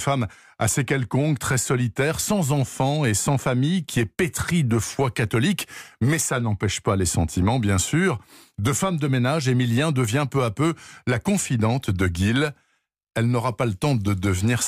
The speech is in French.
femme assez quelconque, très solitaire, sans enfants et sans famille, qui est pétrie de foi catholique, mais ça n'empêche pas les sentiments, bien sûr. De femme de ménage, Emilien devient peu à peu la confidente de Gil. Elle n'aura pas le temps de devenir